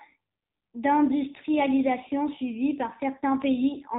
d'industrialisation suivies par certains pays en